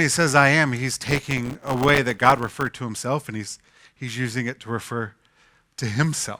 he says I am, he's taking away that God referred to himself, and he's, he's using it to refer to himself.